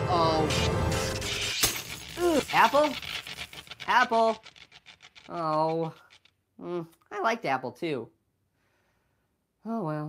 Uh-oh. Apple? Apple. Oh. Mm, I liked apple, too. Oh, well.